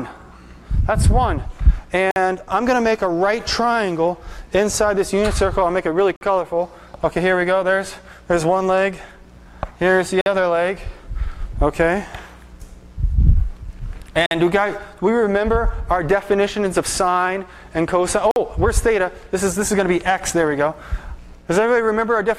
That's one. And I'm going to make a right triangle inside this unit circle. I'll make it really colorful. Okay, here we go. There's, there's one leg. Here's the other leg. Okay. And do, guys, do we remember our definitions of sine and cosine? Oh, where's theta? This is, this is going to be x. There we go. Does everybody remember our